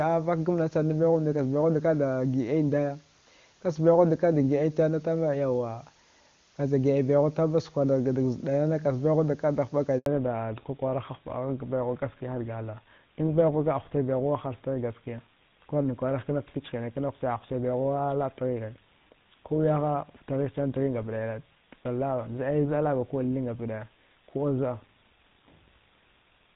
a vak gamnansan an baighu mina kazbaighuda kada giɗai ndaya kazbaighuda kada giɗai santama yauwa, daida giɗai baihauwa tama kaghda skwardghar dag zɗa nana kazbaighuda kada hpaɗa kadighighda kwakwara hah hpaɗa hak baighuwa gaskia harga allah dan baighuwa kam ahutai baiguwa wahala ftaghighe gaskiya kwanakwaragh kan ftafich hinakna hucha ahuchi baighuwa laɗ ftaghighe, kuwiyaha ftaghighsani, dghin gabɗaya, la. a zɗa ai zɗa laga kuɗa liling gabɗaya kuɗa zɗa